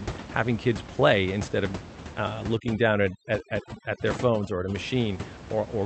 having kids play instead of uh, looking down at, at, at, their phones or at a machine or, or